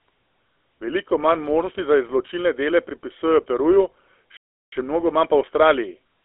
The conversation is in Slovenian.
Veliko manj možnosti za izločilne dele pripisujejo Peruju, še mnogo manj pa Avstraliji.